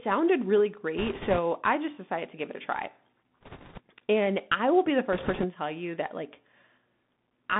sounded really great. So I just decided to give it a try. And I will be the first person to tell you that, like,